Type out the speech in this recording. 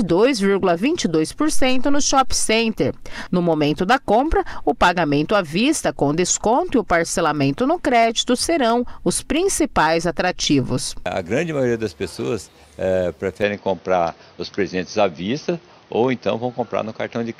22,22% ,22 no shopping center. No momento da compra, o pagamento à vista com desconto e o parcelamento no crédito serão os principais mais atrativos. A grande maioria das pessoas é, preferem comprar os presentes à vista ou então vão comprar no cartão de